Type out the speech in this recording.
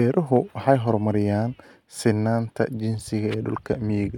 Beeruhu waxay horumariyaan sinnaanta jinsiga ee dhulka miyiga.